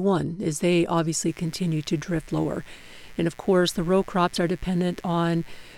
21 as they obviously continue to drift lower. And of course, the row crops are dependent on